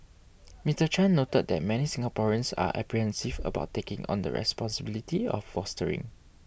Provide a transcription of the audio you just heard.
Mister Chan noted that many Singaporeans are apprehensive about taking on the responsibility of fostering